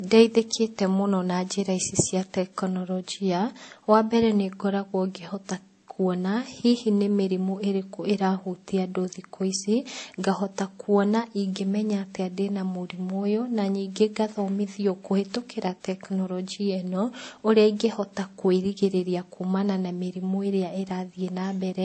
Nĩndeithikĩte mũno na njĩra ici cia tekinorojia, wambere nĩngoragwo ngĩhota kuona, hihi nĩmĩrimũ ĩrĩkũ ĩrahutia andũ thikũ ici, ngahota kuona ingĩ menya atĩa ndĩna mũrimũ ũyũ, na ningĩ ngathomithio kũhĩtũkĩra tekinorojia ĩno, ũrĩa ingĩhota kwĩrigĩrĩria kumana na mĩrimũ ĩria ĩrathiĩ nambere,